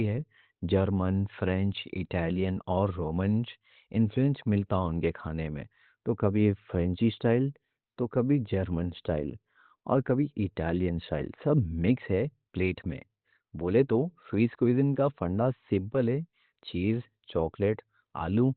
ہے، جرمن، فرنچ، اٹالین اور رومانش انفلوئنس ملتا اُن کے کھانے میں۔ تو کبھی فرنچی اسٹائل، تو کبھی جرمن اسٹائل اور کبھی اٹالین اسٹائل، سب مکس ہے پلیٹ میں۔ بولے تو سویس کوئیزین کا فنڈا سمپل ہے: چیز، چاکلیٹ، آلو،